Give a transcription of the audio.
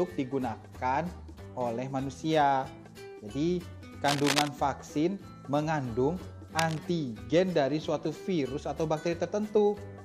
digunakan oleh manusia jadi kandungan vaksin mengandung antigen dari suatu virus atau bakteri tertentu